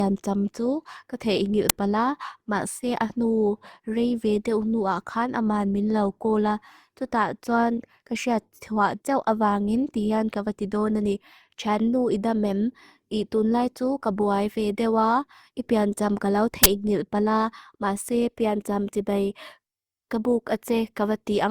piantam tu, kathe igniut pala, ma se atnu rei vede unua khan aman min lau kola. Tuta atoan kachat thua tseo avangin tian kavati doonani, chan nu idam meam, itunlai tu kabuai vede wa, i piantam kalau the igniut pala, ma se piantam tibai. Kabu kate kavati